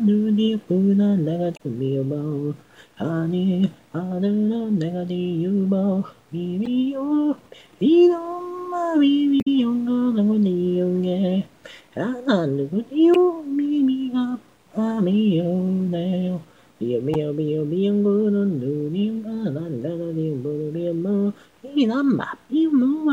ぬりぷなんだがみやぼう。 하늘 하늘로 내가 디유버 비비요 비놈마 비비용거 나무니용게 하나누구디요 미미가 아미요네요 미요 미요 미요 미용거는 누님 아난다나디용 보르비엄마 이남마 비우무마